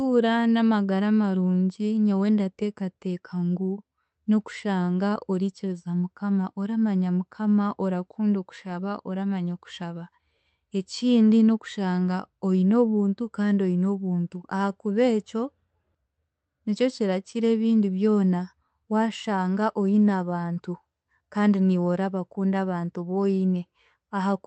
Okutuura n'amagara marungi, nyowe ndateekateeka ngu n'okushanga oriikiriza Mukama oramanya Mukama, orakunda okushaba oramanya okushaba. Ekindi n'okushanga oine obuntu kandi oine obuntu ahaakuba ekyo nikyo kirakira ebindi byona waashanga oine abantu kandi niiwe orabakunda abantu boine, ahaakuba